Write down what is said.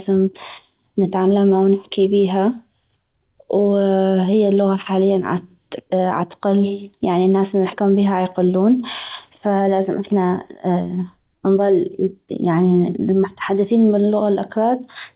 لازم نتعلما ونحكي بيها وهي اللغة حالياً يعني عتقل يعني الي الناس الي يحكون بيها عيقلون فلازم احنا نظل يعني المتحدثين مال لغة الأكراد